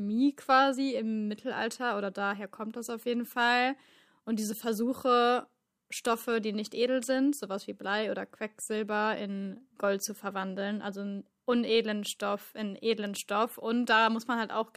Chemie quasi im Mittelalter oder daher kommt das auf jeden Fall. Und diese Versuche, Stoffe, die nicht edel sind, sowas wie Blei oder Quecksilber, in Gold zu verwandeln, also einen unedlen Stoff in edlen Stoff. Und da muss man halt auch